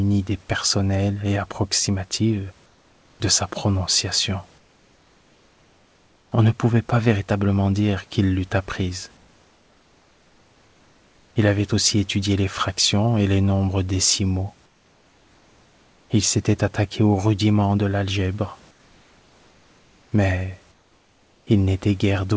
une idée personnelle et approximative de sa prononciation. On ne pouvait pas véritablement dire qu'il l'eût apprise. Il avait aussi étudié les fractions et les nombres décimaux. Il s'était attaqué aux rudiments de l'algèbre. Mais il n'était guère